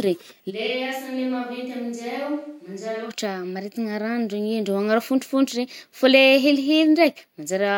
re, le asan’le maventy aminjeo, manjary ôhatra amaritigna rano ndregny e, andraôgna raha fôntrofontro re. Foà le helihely ndrey, manjary